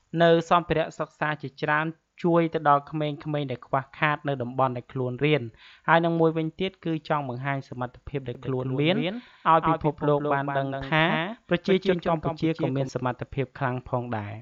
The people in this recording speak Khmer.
នៅសម្ភារៈសិក្សាជាច្រើនជួយទៅដល់ក្មេងៗដែលខ្វះខាតនៅតំបន់ដែលខ្លួនរៀនហើយនឹងមួយវិញទៀតគឺចង់បង្ហាញសមត្ថភាពដែលខ្លួនមានឲ្យពិភពលោកបានដឹងថាប្រជាជនកម្ពុជាក៏មានសមត្ថភាពខ្លាំងផងដែរ